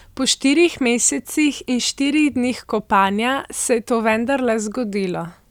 Po štirih mesecih in štirih dneh kopanja se je to vendarle zgodilo.